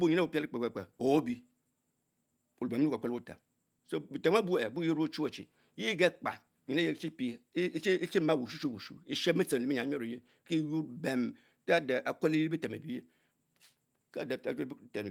bolo y'n cyie Prate wel tepekpekpe Obie, dihet wullem. ammeo kwekwe le wutem, butem lbire bueye me ochnwechie yie geh kpa yin eyeh chie pre chi mag utsmetine wutsue, esken bitcho lebnam emior oyen kie quor bom kie adeh cukneleyen lebetem ebuye kie adeh akneleye le betem